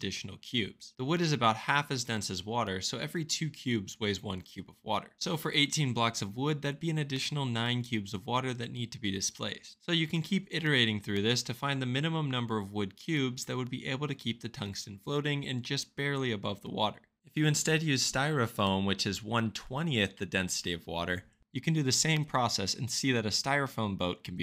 additional cubes. The wood is about half as dense as water, so every 2 cubes weighs 1 cube of water. So for 18 blocks of wood, that'd be an additional 9 cubes of water that need to be displaced. So you can keep iterating through this to find the minimum number of wood cubes that would be able to keep the tungsten floating and just barely above the water. If you instead use styrofoam, which is 1 20th the density of water, you can do the same process and see that a styrofoam boat can be